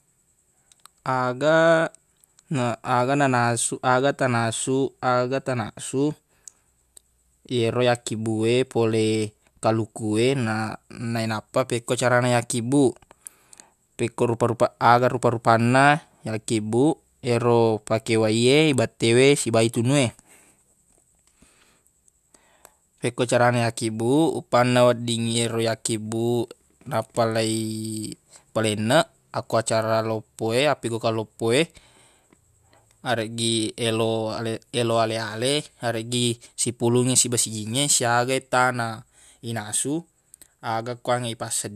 Aga na- aga nanasu- aga tanasu aga tanasu yero yakkibuq we fole kaluku e na- nainappa fekko carana yakkibbuq pekko rupa-rupa aga rupa-rupanna yakkibbuq yero fake wai e bette we siba itunu e fekko carana yakkibbuq uppanna wedding yero yakkibbuq nappa leipalenneq akko acara loppo e appigaukeng loppo e areggi elo ale- elo ale-ale areggi sippulungngi siba sijingnge siaga ettana inasu aga kuangnge ipassedia